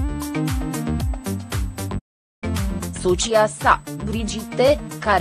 Sucia sa, Brigitte, care